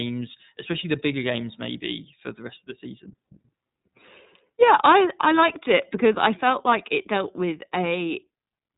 games, especially the bigger games, maybe for the rest of the season? Yeah, I, I liked it because I felt like it dealt with a